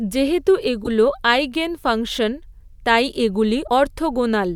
যেহেতু এগুলো eigen function, তাই এগুলি অর্থোগোনাল।